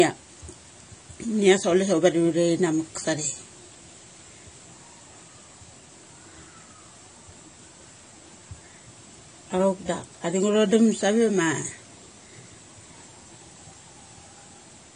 ia ngais savadi un dein namuk sa auk ma vadi ngu ithamuk save. Da vadi ngu thodum save